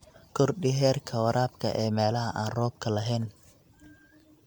Kordhi heerka waraabka ee meelaha aan roobka lahayn.